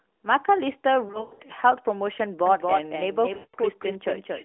Macalister Road Health Promotion Board and Neighbourhood Christian Church